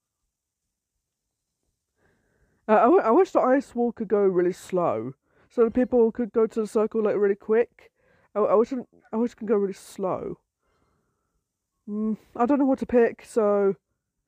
Uh, I, w- I wish the ice wall could go really slow, so that people could go to the circle like really quick. I, I wish it, I wish it could go really slow. Mm, I don't know what to pick, so